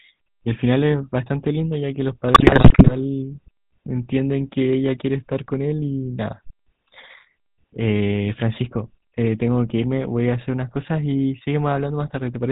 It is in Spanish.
Y el final es bastante lindo ya que los padres al final entienden que ella quiere estar con él y nada. Eh, Francisco, eh, tengo que irme, voy a hacer unas cosas y seguimos hablando más tarde, ¿te